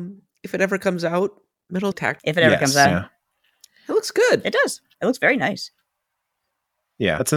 if it ever comes out, Metal Tactics. If it ever yes. comes out, yeah. It looks good. It does. It looks very nice. Yeah, that's